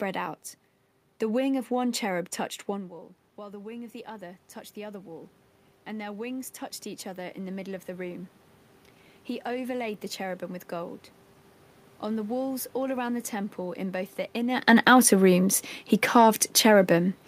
spread out. The wing of one cherub touched one wall, while the wing of the other touched the other wall, and their wings touched each other in the middle of the room. He overlaid the cherubim with gold. On the walls all around the temple, in both the inner and outer rooms, he carved cherubim,